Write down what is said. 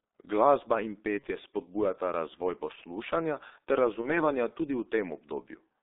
Glasba in petje spodbujata razvoj poslušanja ter razumevanja tudi v tem obdobju.